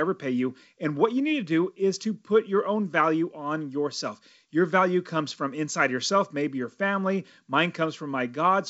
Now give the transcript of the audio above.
ever pay you. And what you need to do is to put your own value on yourself. Your value comes from inside yourself, maybe your family. Mine comes from my God.